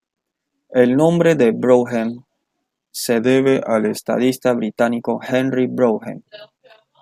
El nombre de "Brougham" se debe al estadista británico Henry Brougham.